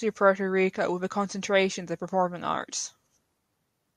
of Puerto Rico with a concentration the performing arts.